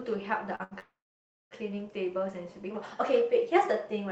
to help the uncle cleaning tables and sweeping floor okay wait here's the thing